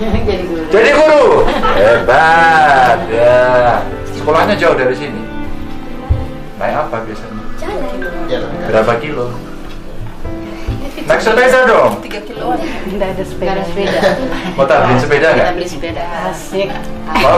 jadi guru. Jadi guru. Hebat. Ya. Sekolahnya jauh dari sini. Naik apa biasanya? Jalan. Berapa kilo? Naik sepeda dong. tiga kilo. Tidak ada sepeda. Tidak ada sepeda. Mau oh, tak beli sepeda nggak beli sepeda. Asik. Mau